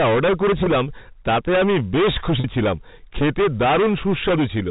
Order করেছিলাম তাতে আমি বেশ খুশি ছিলাম। খেতে দারুণ সুস্বাদু ছিল।